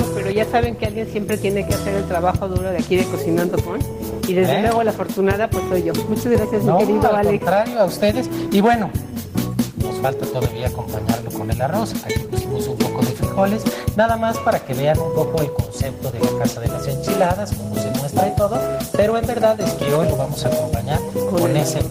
pero ya saben que alguien siempre tiene que hacer el trabajo duro de aquí de Cocinando con. Y desde ¿Eh? luego la afortunada pues soy yo. Muchas gracias, mi querido al contrario, a ustedes. Y bueno, nos falta todavía acompañarlo con el arroz. Aquí pusimos un poco de frijoles, nada más para que vean un poco el concepto de la casa de las enchiladas, como se muestra y todo. Pero en verdad es que hoy lo vamos a acompañar con, ese